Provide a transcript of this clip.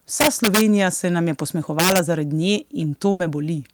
"Vsa Slovenija se nam je posmehovala zaradi nje in to me boli.